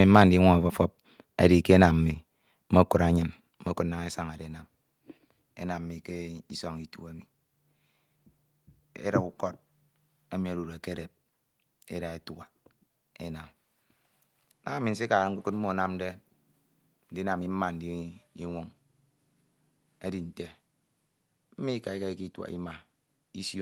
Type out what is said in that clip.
ami mma ndinwoñ ọfọfọp mmokud anyin edi ke enam mi mmokud anyin mmokud naña esañade enam enam mikisọñ itu emi eda ukọd emi odude ke edep edu etuk naña ami nsikade nkokud naña mmo enamde ndin ami mma ndinwoñ edi nte mmo ika iketuak ima isioño